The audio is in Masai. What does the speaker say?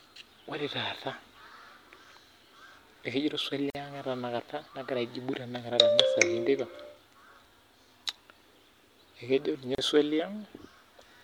ore taata naa kejito swali